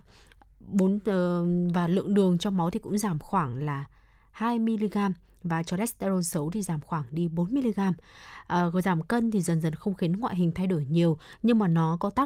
4 uh, ờ, và lượng đường trong máu thì cũng giảm khoảng là 2 mg và cholesterol xấu thì giảm khoảng đi 4mg. À, giảm cân thì dần dần không khiến ngoại hình thay đổi nhiều nhưng mà nó có tác